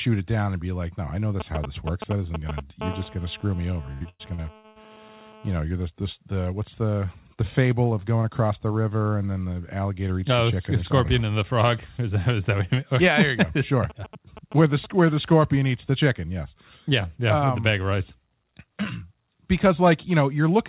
shoot it down and be like, "No, I know this how this works. That isn't gonna. You're just gonna screw me over. You're just gonna, you know, you're the this, the what's the the fable of going across the river and then the alligator eats oh, the chicken. The scorpion and the frog. Is that, is that what you mean? yeah, there you go. Sure. yeah. Where the where the scorpion eats the chicken, yes. Yeah, yeah, um, the bag of rice. because like you know you're looking